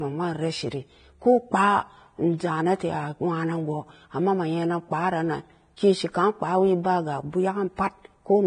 nogma inrashiri ko kpaa injanate a nwa-nango amma ma'nyenan kparun nan keshi ka'an kpaa webaga abuyaggan pat ko